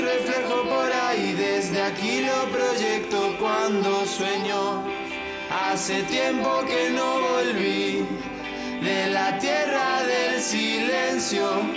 reflejo por ahí, desde aquí lo proyecto cuando sueño. Hace tiempo que no volví de la tierra del silencio.